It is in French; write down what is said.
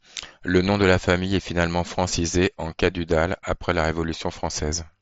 Le nom de la famille est finalement francisé en Cadudal après la Révolution française.